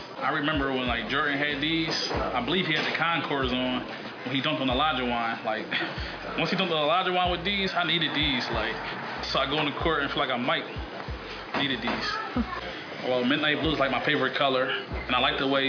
I remember when like Jordan had these. I believe he had the Concords on when he dunked on Elijah Wine, like once he dunked on Elijah Wine with these, I needed these. Like so I go in the court and feel like I might needed these. well, midnight blue is like my favorite color, and I like the way